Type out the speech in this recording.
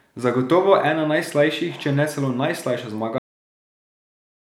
Zagotovo ena najslajših, če ne celo najslajša zmaga